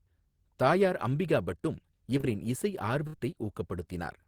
தாயார் அம்பிகா பட்டும் இவாின் இசை ஆா்வத்தை ஊக்கப்படுத்தினார்.